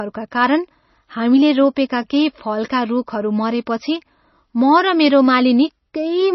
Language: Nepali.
कारण हामीले रोपेका केही फलका रूखहरू मरेपछि म र मेरो माली निकै